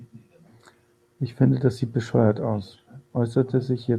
"Ich finde, das sieht bescheuert aus", äußerte sich